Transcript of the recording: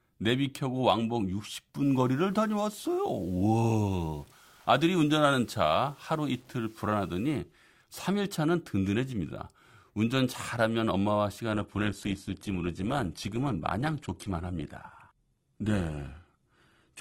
내비 켜고 왕복 60분 거리를 다녀왔어요. 우와. 아들이 운전하는 차 하루 이틀 불안하더니 3일 차는 든든해집니다. 운전 잘하면 엄마와 시간을 보낼 수 있을지 모르지만 지금은 마냥 좋기만 합니다. 네.